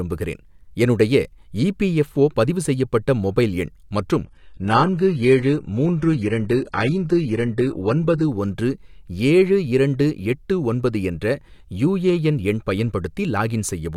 விரும்புகிறேன், என்னுடைய இபிஎஃப்ஓ பதிவு செய்யப்பட்ட மொபைல் எண் மற்றும் நான்கு ஏழு மூன்று இரண்டு ஐந்து இரண்டு ஒன்பது ஒன்று ஏழு இரண்டு எட்டு ஒன்பது என்ற யுஎஎன் எண் பயன்படுத்தி லாகின் செய்யவும்.